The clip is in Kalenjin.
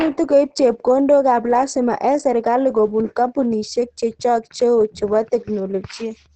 koip chepkondok ab lazima eng serikali kobun kampunishek chechok cheo chebo teknolojia.